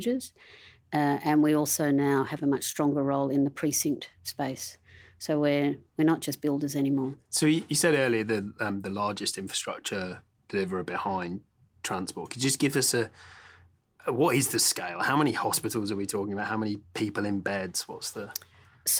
procedures. Uh, and we also now have a much stronger role in the precinct space. So we're we're not just builders anymore. So you, said earlier that um, the largest infrastructure deliverer behind transport. Could you just give us a, a what is the scale? How many hospitals are we talking about? How many people in beds? What's the